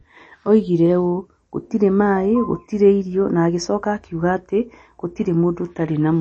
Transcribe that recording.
Oigire ũũ: "Gũtirĩ maĩ, gũtirĩ irio", na agĩcooka akiuga atĩ "gũtirĩ mũndũ ũtarĩ na